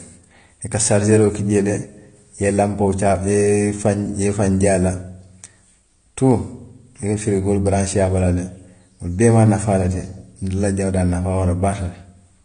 i ka sariseeroo ki jee le, i ye lanpoo ke i ye i faŋ je a la, tuu i ye firikoolu baransee a bala le, wolu bee mu a nafaa le ti, ntelu la jaŋ a nafaa wara baata le